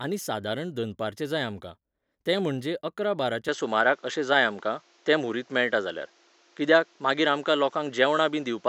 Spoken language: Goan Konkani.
आनी सादारण दनपारचें जाय आमकां. तें म्हणजे अकरा बाराच्या सुमाराक अशें जाय आमकां, तें म्हुरीत मेळटा जाल्यार. कित्याक, मागीर आमकां लोकांक जेवणां बी दिवपा